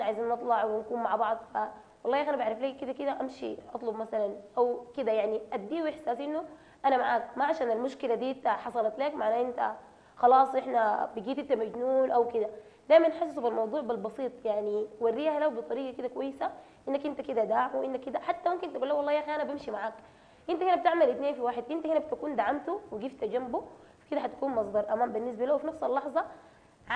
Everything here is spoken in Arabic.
عايزين نطلع ونكون مع بعض ف والله يا اخي انا بعرف ليه كده كده امشي اطلب مثلا او كده يعني اديه احساس انه انا معاك ما عشان المشكله دي حصلت لك معناه انت خلاص احنا بقيت انت مجنون او كده دايما حسسوا بالموضوع بالبسيط يعني وريها له بطريقه كده كويسه انك انت كده داعمه وانك كده حتى ممكن تقول له والله يا اخي انا بمشي معاك انت هنا بتعمل اثنين في واحد انت هنا بتكون دعمته وقفت جنبه كده حتكون مصدر امان بالنسبه له وفي نفس اللحظه